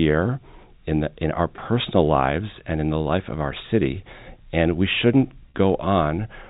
year in, the, in our personal lives and in the life of our city, and we shouldn't go on